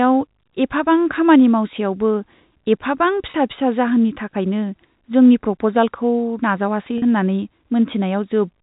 एफाबां खामानि मावसेयावबो एफाबां फिसा फिसा जाहोननि थाखायनो जोंनि प्रप'जालखौ नाजावासै होन्नानै मोन्थिनायाव जोबोद